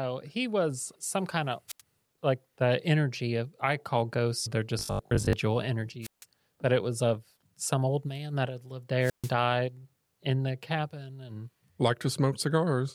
no. He was some kind of like the energy of, I call ghosts, they're just like residual energies, but it was of some old man that had lived there died in the cabin and liked to smoke cigars.